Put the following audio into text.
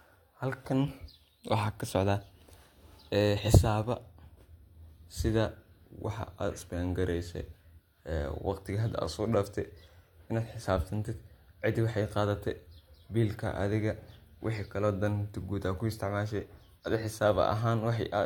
halkan waxaa kasocdaa ee xisaaba sida waxad isbengareyse ee waqtiga hada ay soo dhafte in ad xisabtantin cida waxaay qadate bilka adiga wixii kale ad danta guud ku isticmaashe, adi xisab ahan wixi ad